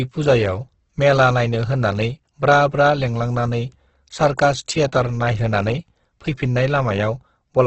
पुजायाव मेला नायनो होनानै ब्रा ब्रा लेंलांनानै सारकास थियेटार नायहोनानै फैफिनाय लामायाव